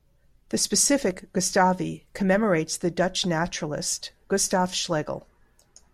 The specific "gustavi" commemorates the Dutch naturalist Gustaaf Schlegel.